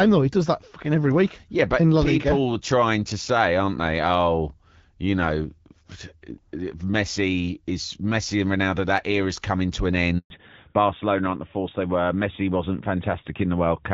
though. He does that fucking every week. Yeah, but in La Liga. people trying to say, aren't they? Oh, you know, Messi is Messi and Ronaldo. That era is coming to an end. Barcelona aren't the force they were. Messi wasn't fantastic in the World